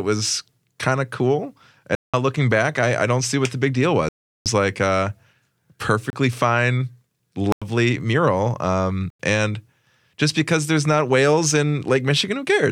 it was kind of cool. And looking back, I, I, don't see what the big deal was. seems like a perfectly fine, lovely mural. Um, and just because there's not whales in Lake Michigan, who cares?